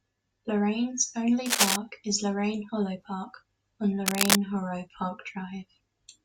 Lorane's only park is Lorane Hollow Park on Lorane Hollow Park Drive.